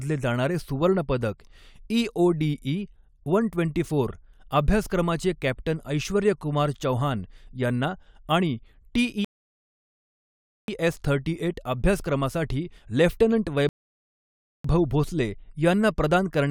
जाणारे सुवर्णपदक ईओडीई एकशे चोवीस अभ्यासक्रमाचे कॅप्टन ऐश्वर्य कुमार चौहान यांना आणि टीईएस अडोतीस अभ्यासक्रमासाठी लेफ्टनंट वैभव भोसले यांना प्रदान करण्यात